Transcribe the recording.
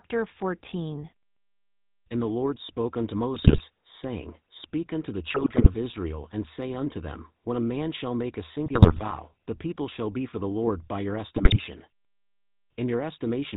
Chapter 14 And the Lord spoke unto Moses, saying, Speak unto the children of Israel, and say unto them, When a man shall make a singular vow, the people shall be for the Lord by your estimation. And your estimation